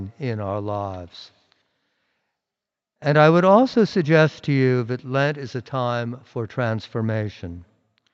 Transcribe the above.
in our lives. And I would also suggest to you that Lent is a time for transformation.